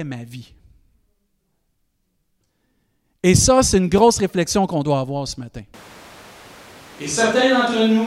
ma vie. Et ça, c'est une grosse réflexion qu'on doit avoir ce matin. Et certains d'entre nous,